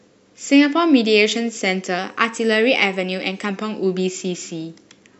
Singapore Mediation Centre Artillery Avenue and Kampong Ubi C C